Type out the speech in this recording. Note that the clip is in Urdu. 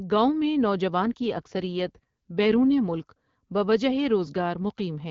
گاؤں میں نوجوان کی اکثریت بیرون ملک بوجہ روزگار مقیم ہیں ۔